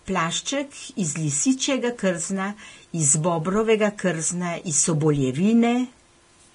Plašček iz lisičjega krzna, iz bobrovega krzna, iz soboljevine ...